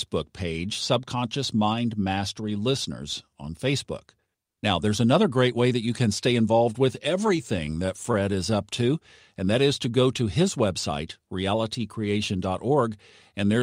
page, Subconscious Mind Mastery Listeners, on Facebook. Now, there's another great way that you can stay involved with everything that Fred is up to, and that is to go to his website, realitycreation.org, and there's